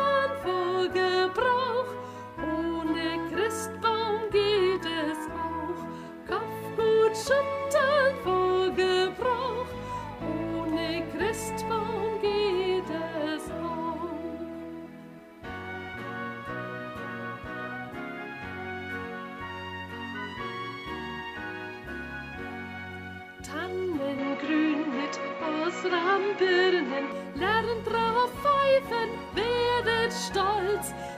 vor Gebrauch. grün mit Birnen. lernt drauf pfeifen, werdet stolz,